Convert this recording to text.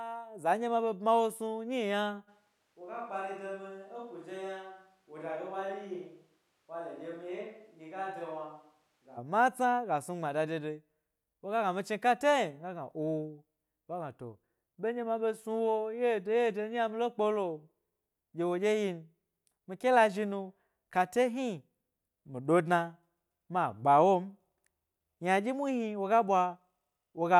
za nɗye ma ɓee bma wo snu nyi yna wo ga kpare de mi e kuje yna woda ge ɓwari hni n wa le dye mi ye yiga do wna ga matsaa ga snu gbmada de doe wo ga gna dyee mi chni ka ta n, nuga gna oh woga gna to ɓe nɗye ma ɓe snu wo yede yede nyi yna milo kpe lo, ɗye wo ɗye yin mike la zhi nu kate hni mi ɗo dna ma gba'wo m yna dyi muhni woga ɓwa woga